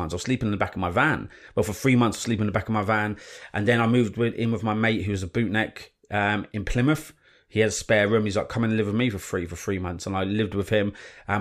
months. I was sleeping in the back of my van. Well, for three months, I was sleeping in the back of my van, and then I moved with, in with my mate who was a bootneck um, in Plymouth he had a spare room. He's like, come and live with me for free for three months. And I lived with him. Um,